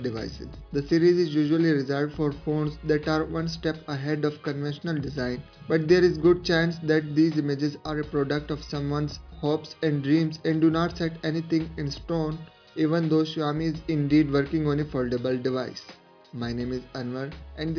devices. The series is usually reserved for phones that are one step ahead of conventional design, but there is good chance that these images are a product of someone's hopes and dreams and do not set anything in stone even though Xiaomi is indeed working on a foldable device. My name is Anwar and